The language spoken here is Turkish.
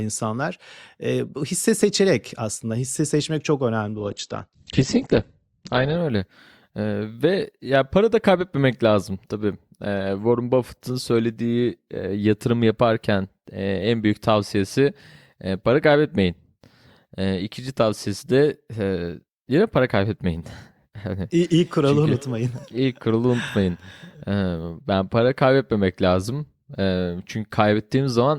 insanlar. E, bu hisse seçerek aslında hisse seçmek çok önemli bu açıdan. Kesinlikle aynen öyle. Ee, ve ya para da kaybetmemek lazım tabii e, Warren Buffett'ın söylediği e, yatırım yaparken e, en büyük tavsiyesi e, para kaybetmeyin. E, ikinci tavsiyesi de e, yine para kaybetmeyin. İlk ilk, kuralı çünkü, unutmayın. İlk kuralı unutmayın. E, ben para kaybetmemek lazım. E, çünkü kaybettiğimiz zaman